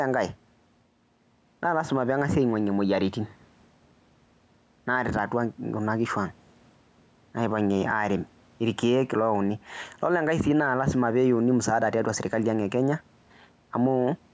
enkae naa lazima peyie eng'asi iwuang'ie imueyiaritin naarita kuna kishu ang', irkeek loyauni, iyiolo enkae naa lazima peyie eyieuni msaada tiatua serkali ang' e kenya,